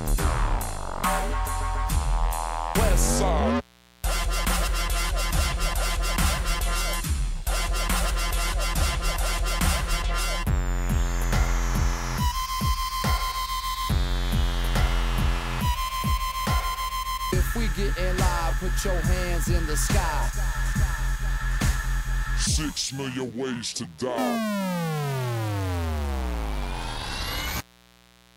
getting live, put your hands in the sky. Six million ways to die.